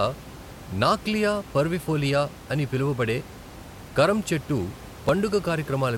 నాక్లియా పర్విఫోలియా అని పిలువబడే కరమ్ చెట్టు పండుగ కార్యక్రమాలకు